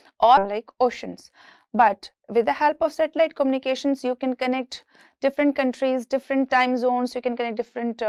or um, like oceans. But with the help of satellite communications, you can connect different countries, different time zones, you can connect different,